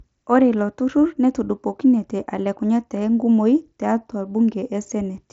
Ore iloturur netudupokinote alekunye te ngumoi tiatua bunge e seneti.